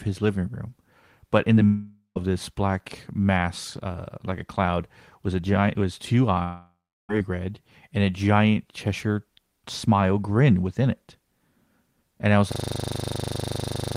his living room. But in the of this black mass, uh, like a cloud, was a giant. It was two eyes very red, and a giant Cheshire smile grin within it. And I was